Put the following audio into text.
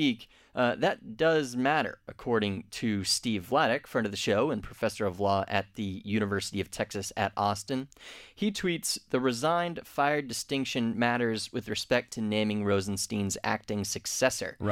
speak. Uh, that does matter, according to Steve Vladeck, friend of the show and professor of law at the University of Texas at Austin. He tweets The resigned fired distinction matters with respect to naming Rosenstein's acting successor.